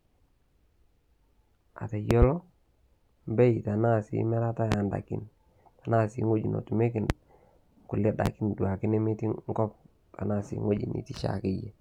ateyoloo bei tanaa mirataa endakin tanaa sii ng'hojii notumieki nkulie dakin duake nemetii nkop anaa ng'hojii nitii shaake yie.